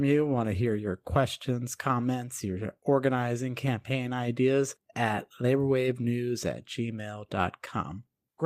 you, we want to hear your questions, comments, your organizing campaign ideas at laborwavenews at gmail.com.